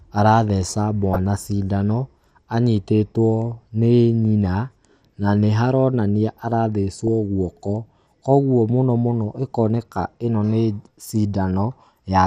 aratheca mwana cindano anyitĩtwo nĩ nyina na nĩ haronania arathecwo guoko. Koguo mũno mũno gũkoneka ĩ no nĩ cindano ya